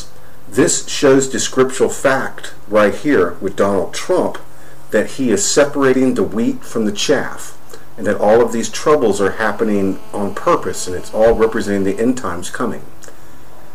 This shows the scriptural fact right here with Donald Trump that he is separating the wheat from the chaff and that all of these troubles are happening on purpose and it's all representing the end times coming.